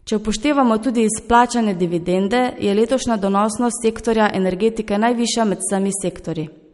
Če upoštevamo tudi izplačane dividende, je letošnja donosnost sektorja energetike najvišja med vsemi sektorji.